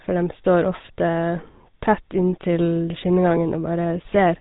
For dem står ofte tett inntil skinnegangen og bare ser.